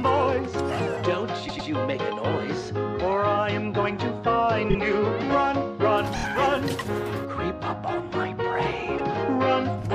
boys, don't you make a noise, or I am going to find you. Run, run, run, creep up on my prey. Run,